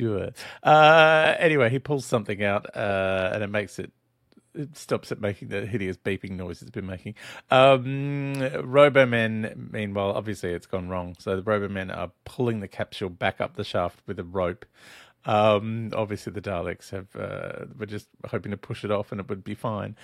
Uh, anyway, he pulls something out uh, and it makes it it stops it making the hideous beeping noise it's been making. Um, men, meanwhile, obviously it's gone wrong. So the men are pulling the capsule back up the shaft with a rope. Um, obviously, the Daleks have uh, were just hoping to push it off, and it would be fine.